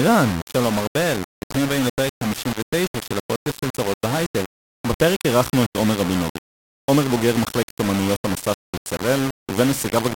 ערן. שלום ארבל, ברוכים הבאים לפרק 59 של הפודקאסט של צרות בהייטק. בפרק אירחנו את עומר רבינוביץ'. עומר בוגר מחלקת אומנויות המסך בצלאל, ובין הישגיו